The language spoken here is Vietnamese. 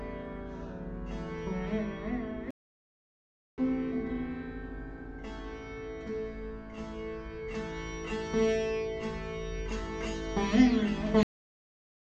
head.